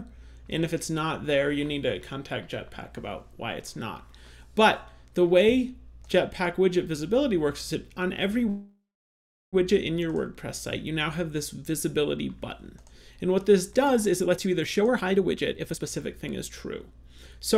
And if it's not there, you need to contact Jetpack about why it's not. But the way Jetpack Widget Visibility works is that on every widget in your WordPress site, you now have this visibility button. And what this does is it lets you either show or hide a widget if a specific thing is true. So